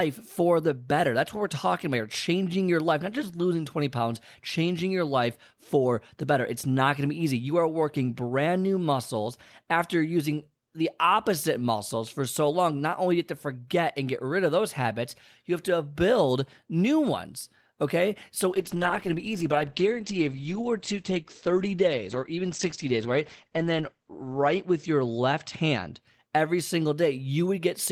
for the better. That's what we're talking about. Changing your life, not just losing 20 pounds, changing your life for the better. It's not going to be easy. You are working brand new muscles after using the opposite muscles for so long. Not only do you have to forget and get rid of those habits, you have to build new ones. Okay. So it's not going to be easy, but I guarantee if you were to take 30 days or even 60 days, right? And then write with your left hand every single day, you would get